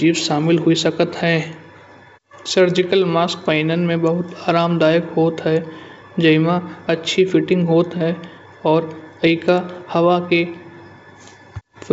जीव शामिल होई सकत है। सर्जिकल मास्क पहनन में बहुत आरामदायक होता है। ज्यिमा अच्छी फिटिंग होत है अउर एका हवा के